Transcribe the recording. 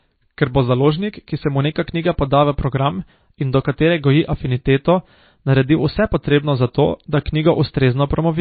Ker bo založnik, ki se mu neka knjiga poda v program in do katere goji afiniteto, naredil vse potrebno za to, da knjigo ustrezno